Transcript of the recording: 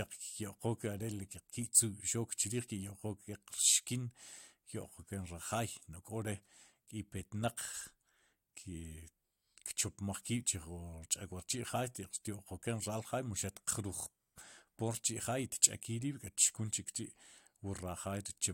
xaq ki'yo'qook are ri xaq ki' tzuyb'xook chriij ki'yo'qook keq rxkin kyo'qonen raal jaay, no'j k'ore'ipetnan ki kchopmaj kiib' chij wu rch'akb'al chi'jaay teq xtyo'qeken raal jaay mu xaq tiqjruujpor i tch'akijriib'i tchkun chik chi'wu raal jaay rech